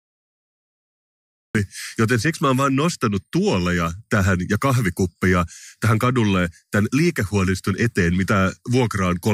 Joten siksi mä oon vaan nostanut tuoleja tähän ja kahvikuppeja tähän kadulle tämän liikehuoliston eteen, mitä vuokraan